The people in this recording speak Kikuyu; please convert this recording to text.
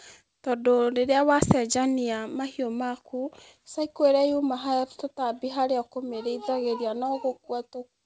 Tondũ rĩrĩa wacenjania mahiũ maku, cycle ĩrĩa yuma ha tũtambi harĩa ũkĩmĩrĩithagĩria